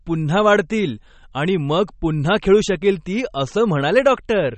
पुन्हा वाढतील आणि मग पुन्हा खेळू शकेल ती, असं म्हणाले डॉक्टर.